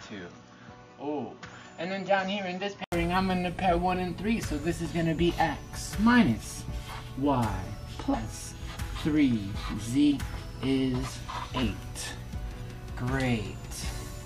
2. Oh. And then down here in this pairing, I'm going to pair 1 and 3, so this is going to be x minus y plus 3z is 8. Great.